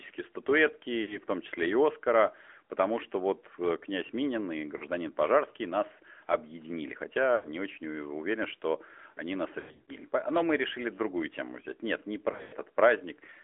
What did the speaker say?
статуэтки, в том числе и Оскара, потому что вот э, князь Минин и гражданин Пожарский нас объединили, хотя не очень уверен, что они нас объединили. Но мы решили другую тему взять. Нет, не про этот праздник,